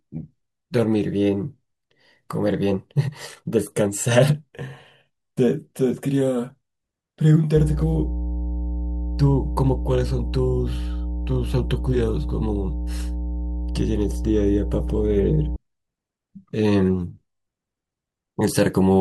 dormir bien, comer bien, descansar. Te- Entonces quería preguntarte como tú, como cuáles son tus, tus autocuidados, como... que tienes día a día para poder em, estar como